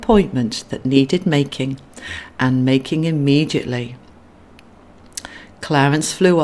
appointment that needed making, and making immediately. Clarence flew